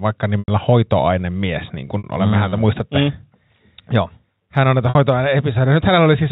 vaikka nimellä hoitoainemies, niin kuin olemme mm. häntä muistatte. Mm. Joo. Hän on näitä hoitoaineepisodeja. Nyt hänellä oli siis